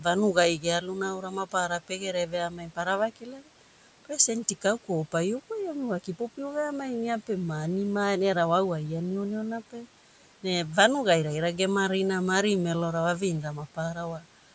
vanugai gealuna aura mapara pege veaina pere vaa kilaria presenti ka kou paia voia, gomi wa kip pio veanai ne ia pema ani mae era au wa ai aniuniu pe, ne vanugai raira gemarina, mari melore, vavinera maparara wa